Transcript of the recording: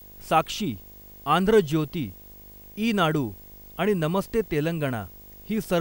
साक्षी, आंध्र ज्योती, ईनाडू आणि नमस्ते तेलंगणा ही